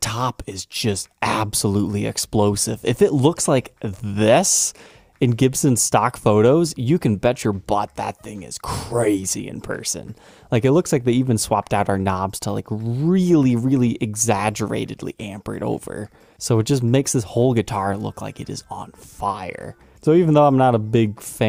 top is just absolutely explosive. If it looks like this, in Gibson stock photos, you can bet your butt that thing is crazy in person. Like it looks like they even swapped out our knobs to like really, really exaggeratedly amper it over. So it just makes this whole guitar look like it is on fire. So even though I'm not a big fan